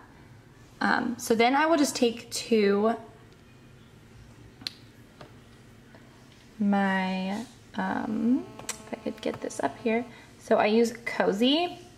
Um, so then I will just take two my, um, if I could get this up here. So I use Cozi.